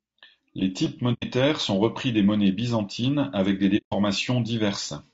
Les types monétaires sont repris des monnaies byzantines, avec des déformations diverses.